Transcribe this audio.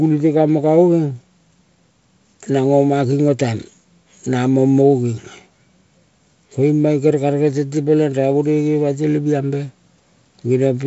te kamang ka gokeng nango maki le taim namang mo gokeng koiung mange kere karege tente raivonoi nge